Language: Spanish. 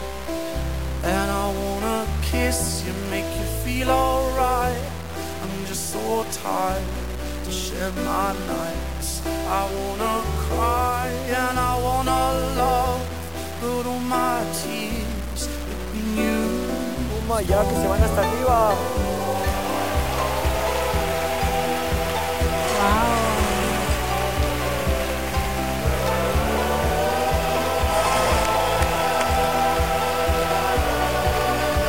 And I wanna kiss you, make you feel alright. I'm just so tired to share my night hearts. I wanna cry and I wanna love, but all my tears have been used. Tumba ya que se van hasta arriba.